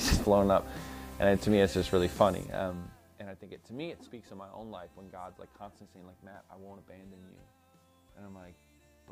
he's flown up, and it, to me it's just really funny. Um, and I think it to me it speaks in my own life when God's like constantly saying like Matt I won't abandon you, and I'm like